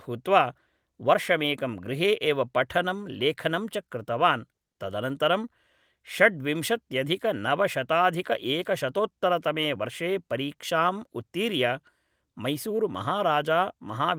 भूत्वा वर्षमेकं गृहे एव पठनं लेखनं च कृतवान् तदनन्तरं षड्विंशत्यधिकनवशताधिकएकशतोत्तरतमे वर्षे परीक्षाम् उत्तीर्य मैसूरुमहाराजामहाविद्यालयं